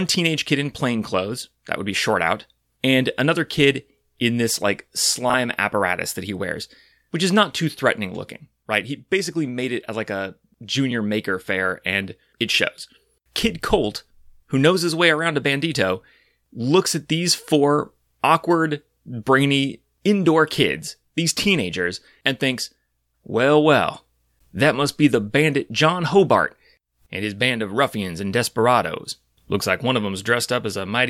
teenage kid in plain clothes, that would be short out, and another kid in this like slime apparatus that he wears, which is not too threatening looking, right? He basically made it as like a junior Maker Faire and it shows. Kid Colt, who knows his way around a bandito, looks at these four awkward, brainy indoor kids, these teenagers, and thinks, well, well, that must be the bandit John Hobart and his band of ruffians and desperados. Looks like one of them's dressed up as a mighty